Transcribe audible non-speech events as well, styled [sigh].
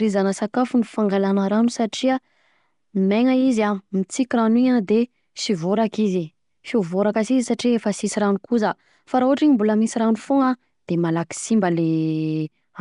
sakafo ny fangalana rano satria, maina izy an, mitsika rano iny an de sy voraka izy, sy voraka sy izy satria efa sisy rano koza, fa raha ohatra izy mbola misy rano fogna an, de malaky simba le [hesitation]